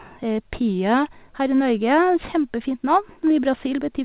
Pia, her i Norge, kjempefint navn, men i Brasil betyr